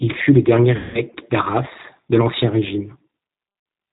Il fut le dernier évêque d'Arras de l'Ancien Régime.